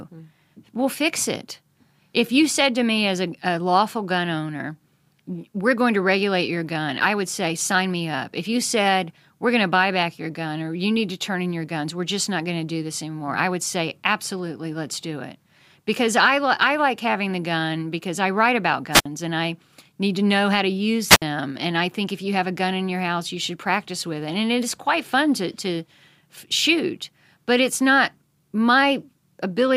Hmm. We'll fix it." If you said to me as a, a lawful gun owner, we're going to regulate your gun, I would say, sign me up. If you said, we're going to buy back your gun or you need to turn in your guns, we're just not going to do this anymore, I would say, absolutely, let's do it. Because I, li- I like having the gun because I write about guns and I need to know how to use them. And I think if you have a gun in your house, you should practice with it. And it is quite fun to, to f- shoot, but it's not my ability